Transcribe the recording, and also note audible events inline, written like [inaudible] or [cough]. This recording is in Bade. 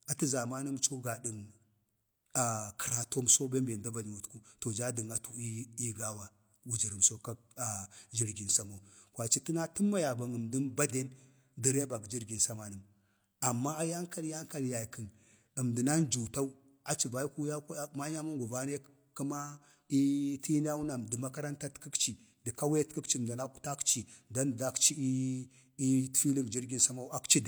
atu zamanəm co gadan kəratomso bem be əmda va jləmu tku to jaadən atu ii gawa, wujəramso kak jirin samau, kwaci təna təmma ya ban əmdan baden dərebag jirgin samanəm. amma yankal ya kal, yaykun əmdən aci vanjuutau [unintelligible] manyamongwa vanaiyi kəma ii tinau na makarantat kakci ka kaweeta kəkci əmdan akwtakci dan dakci ii filik jirgin samau akci